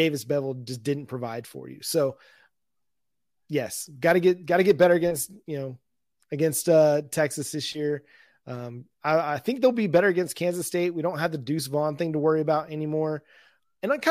Davis Beville just didn't provide for you. So yes, got to get got to get better against, you know, against uh Texas this year. Um I, I think they'll be better against Kansas State. We don't have the Deuce Vaughn thing to worry about anymore. And I'm kind